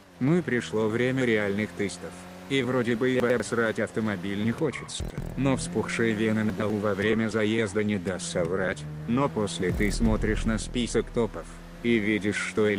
Ну и пришло время реальных тестов. И вроде бы и обосрать автомобиль не хочется. Но вспухшие вены на лбу во время заезда не даст соврать. Но после ты смотришь на список топов. И видишь, что